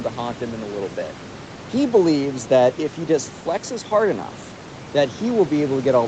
to haunt him in a little bit. He believes that if he just flexes hard enough, that he will be able to get all